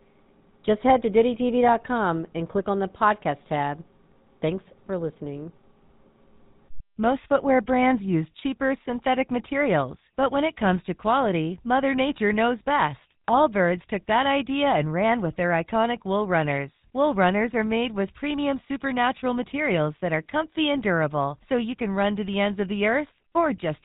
Just head to DittyTV.com and click on the podcast tab. Thanks for listening. Most footwear brands use cheaper synthetic materials, but when it comes to quality, Mother Nature knows best. Allbirds took that idea and ran with their iconic wool runners. Wool runners are made with premium supernatural materials that are comfy and durable, so you can run to the ends of the earth or just